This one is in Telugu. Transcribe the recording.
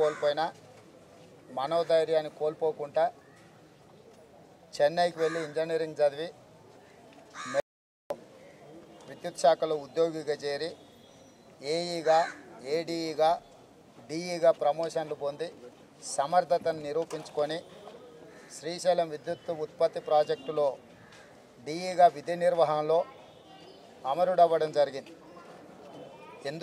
కోల్పోయినా మనోధైర్యాన్ని కోల్పోకుండా చెన్నైకి వెళ్ళి ఇంజనీరింగ్ చదివి విద్యుత్ శాఖలో ఉద్యోగిగా చేరి ఏఈగా ఏడీఈగా డిఈగా ప్రమోషన్లు పొంది సమర్థతను నిరూపించుకొని శ్రీశైలం విద్యుత్ ఉత్పత్తి ప్రాజెక్టులో డిఈగా విధి నిర్వహణలో అమరుడవ్వడం జరిగింది ఎందుకు